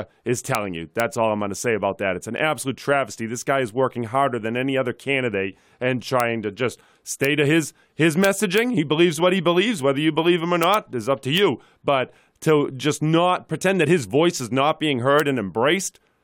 is telling you. That's all I'm gonna say about that. It's an absolute travesty. This guy is working harder than any other candidate and trying to just stay to his his messaging. He believes what he believes. Whether you believe him or not is up to you. But to just not pretend that his voice is not being heard and embraced